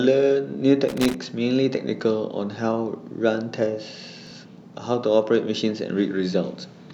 learnt new techniques mainly technical on how run tests how to operate machines and read results